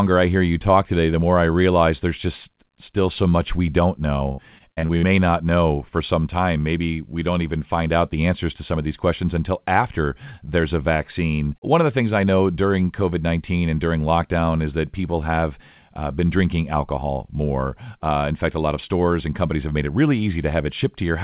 longer I hear you talk today, the more I realize there's just still so much we don't know. And we may not know for some time. Maybe we don't even find out the answers to some of these questions until after there's a vaccine. One of the things I know during COVID 19 and during lockdown is that people have uh, been drinking alcohol more. Uh, in fact, a lot of stores and companies have made it really easy to have it shipped to your